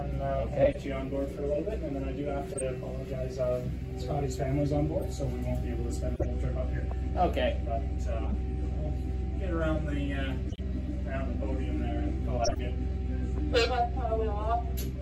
then uh, okay. get you on board for a little bit, and then I do have to apologize. Uh, Scotty's family's on board, so we won't be able to spend the whole trip up here. Okay. But uh, get around the. Uh, back in. power off. Power off.